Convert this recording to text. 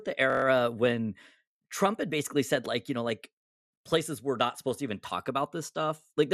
the era when Trump had basically said like, you know, like places we're not supposed to even talk about this stuff. Like there